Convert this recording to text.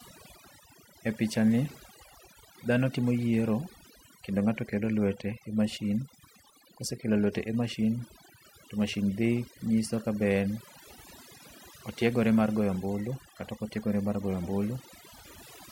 E picha ni dhano timo yiero kendo ng'ato kelo lwete e mashin, kosekelo lwete e mashin to mashin nyiso kabe otiegore mar goyo ombulu kata ok otiegore mar goyo ombulu.